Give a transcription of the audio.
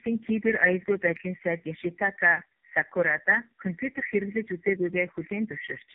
улсын Кибер аюулгүй байдлын сайд Ёшитака Сакурада компьютер хэрэглэж үзээгүйгээ хүлээн зөвшөөрчээ.